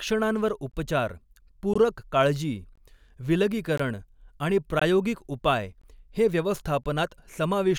लक्षणांवर उपचार, पूरक काळजी, विलगीकरण आणि प्रायोगिक उपाय हे व्यवस्थापनात समाविष्ट